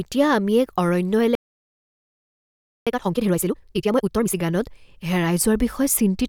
যেতিয়া আমি এক অৰণ্য় এলেকাত সংকেত হেৰুৱাইছিলোঁ তেতিয়া মই উত্তৰ মিচিগানত হেৰাই যোৱাৰ বিষয়ে চিন্তিত